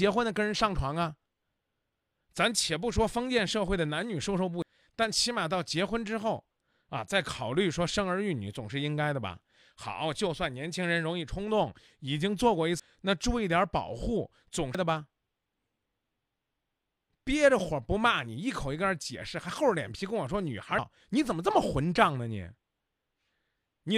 结婚的跟人上床啊？咱且不说封建社会的男女授受不但起码到结婚之后，啊，再考虑说生儿育女总是应该的吧。好，就算年轻人容易冲动，已经做过一次那注意点保护总的吧。憋着火不骂你，一口一个解释，还厚着脸皮跟我说女孩要，你怎么这么混账呢你？你